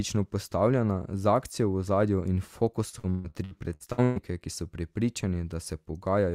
postavljena, z akcijo v ozadju in fokusom na tri predstavnike, ki so prepričani, da se pogajajo